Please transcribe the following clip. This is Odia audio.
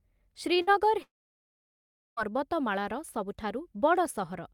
ଶ୍ରୀନଗର ପର୍ବତମାଳାର ସବୁଠାରୁ ବଡ଼ ସହର